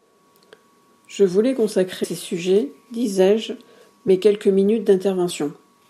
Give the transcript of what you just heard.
Je voulais consacrer ces sujets, disais-je, mes quelques minutes d’intervention.